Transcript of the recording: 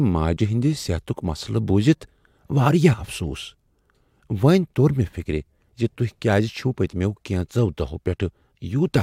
ماجہ ہنٛدۍ صحتُک مسلہٕ بوزِتھ واریاہ افسوس۔ وۄنۍ توٚر مےٚ فِکرِ ز تہۍ کیٛاز چھو پٔتمیو کینژو دۄہو پیٹھ یوتاہ